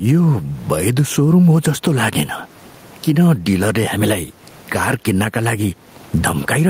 यो वैध सोरुम हो जस्तो लागेन। किन डिलरले हामीलाई कार किन्नाका लागि धम्काइरहेको